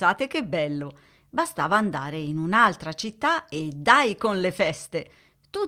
che bello! Bastava andare in un'altra città e dai con le feste! Tutto